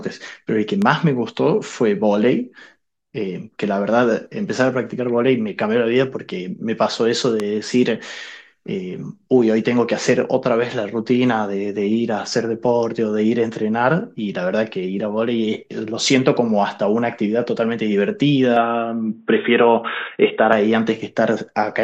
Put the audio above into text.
pero el que más me gustó fue vóley, eh, que la verdad empezar a practicar vóley me cambió la vida porque me pasó eso de decir eh, uy, hoy tengo que hacer otra vez la rutina de, de ir a hacer deporte o de ir a entrenar, y la verdad que ir a volei eh, lo siento como hasta una actividad totalmente divertida, prefiero estar ahí antes que estar acá